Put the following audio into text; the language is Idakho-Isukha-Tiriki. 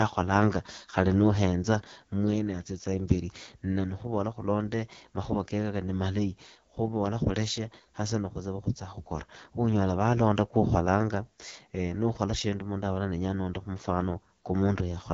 akholanga nuhenza mwene atsitaa imbeli. Na ni khuvola khulonde makhuva kekeyaka ni malahi na ni khuvola khulekhe, sasa ni khutse va khutsaa khukora. Khuunyola vaalonda kuukholanga, nukhola shindu mundu avola ndenya nondekhu mufano kwa munduuyu akhola